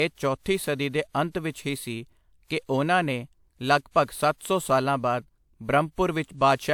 ਇਹ ਚੌਥੀ ਸਦੀ ਦੇ ਅੰਤ ਵਿੱਚ ਹੀ ਸੀ ਕਿ ਉਹਨਾਂ ਨੇ ਲਗਭਗ ਸੱਤ ਸੌ ਸਾਲਾਂ ਬਾਅਦ ਬ੍ਰਹਮਪੁਰ ਵਿੱਚ ਬਾਦਸ਼ਾਹੀ